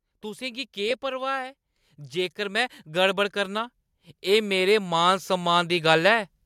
तुसें गी केह् परवाह् ऐ? जेकर में गड़बड़ करनां, एह् मेरे मान-सम्मान दी गल्ल ऐ।